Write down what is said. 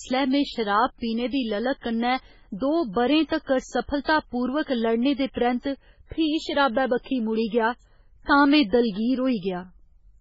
जिसलै में शराब पीने दी ललक कन्नै दो ब'रें तक्कर सफलतापूर्वक लड़ने दे परैंत्त फ्ही शराबै बक्खी मुड़ी गेआ तां में दलगीर होई गेआ।